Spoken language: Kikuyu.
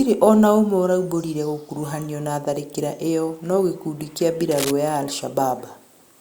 ona ũmwe ũraũmbũrĩre gũkũrũhanĩo na tharĩkĩra ĩyo no gĩkũndĩ kĩa bĩrarũ ya al-shabab